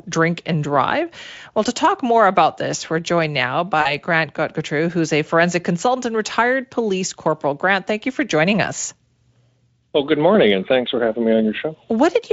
drink and drive? Well, to talk more about this, we're joined now by Grant Gottgetreu, who's a forensic consultant and retired police corporal. Grant, thank you for joining us. Well, good morning, and thanks for having me on your show. What did you